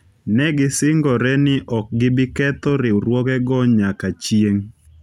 ne gisingore ni ok gibi ketho riwruogego nyaka chieng’.